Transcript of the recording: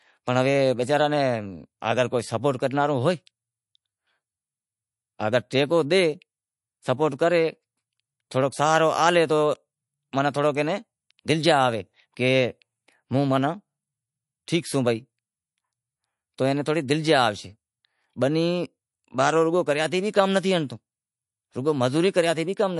پنڑ وچارے ناں کوئی سپورٹ کرنڑ واڑو ہوئے، اگر کو ٹیکو ڈے سپورٹ کرت تھوڑو سہارو آلے تو ماناں تھوڑو کے ناں الجا آوے، بنی بارو کریانتے تو ای کام نتھی ہالتو رگو مزوری کریاں سیں بھی کام